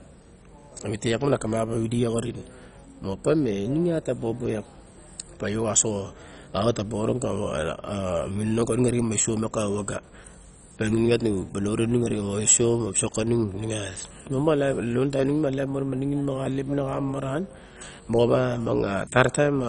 viye iax miang na kamap pa vidi orin. Opa me inung iat ta bobo iak, pa yao xasoko a va ta ba orin ka miniong ka inung iat nung balaure nung arixen me, isuon a wisok kanung. Xio ma laen lulun tanung lain ma mexin elelep ma kama maran, moawa miang a tara taim